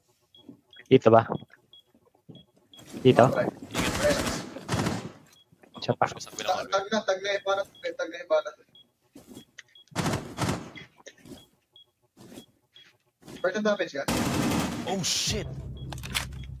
Dito ba? Dito? Siya pa. Tag na, tag na, Hibana. Tag na, Hibana. Burn damage, guys. Oh shit!